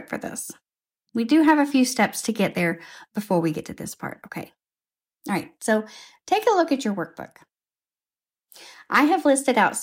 for this. We do have a few steps to get there before we get to this part, okay? All right, so take a look at your workbook. I have listed out